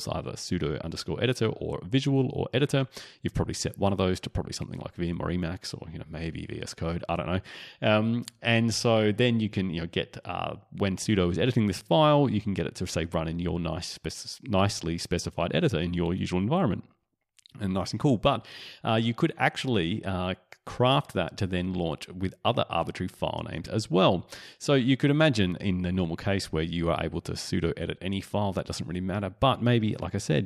either sudo underscore editor or visual or editor. You've probably set one of those to probably something like Vim or Emacs or you know maybe VS Code. I don't know. Um, and so then you can you know get uh, when sudo is editing this file, you can get it to say run in your nice spec- nicely specified editor in your usual environment and nice and cool. But uh, you could actually uh, craft that to then launch with other arbitrary file names as well. So you could imagine in the normal case where you are able to sudo edit any file, that doesn't really matter. But maybe, like I said,